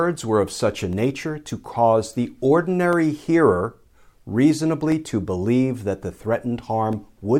words were of such a nature to cause the ordinary hearer reasonably to believe that the threatened harm would